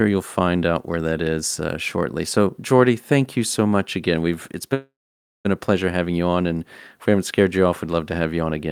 you'll find out where that is uh, shortly. So, Jordy, thank you so much again. We've It's been a pleasure having you on, and if we haven't scared you off, we'd love to have you on again.